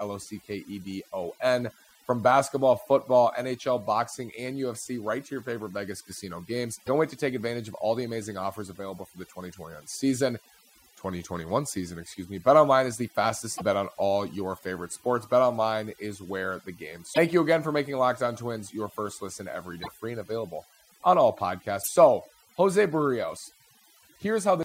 L O C K E D O N from basketball, football, NHL, boxing, and UFC right to your favorite Vegas casino games. Don't wait to take advantage of all the amazing offers available for the 2021 season. 2021 season, excuse me. Bet online is the fastest bet on all your favorite sports. Bet online is where the game Thank you again for making Locked On Twins your first listen every free and available on all podcast So, Jose Berríos, here's how this